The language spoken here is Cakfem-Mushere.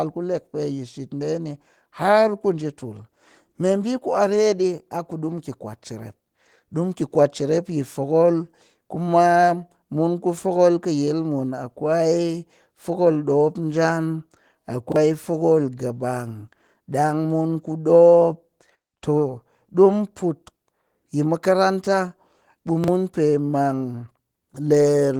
ku leg pee yi shit ɗe ni har ku nji tul. Meɓi ku a rye ɗii a ku ɗi mu ki kwat cerep ɗi mu ki kwat cerep yi fwokol kuma mun ku fwokol kɨ yil mun akwai fwokol ɗoomp njaan akwai fwokol gabang, ɗang mun ku ɗoomp too ɗimu put yi makaranta ɓe mun mang ler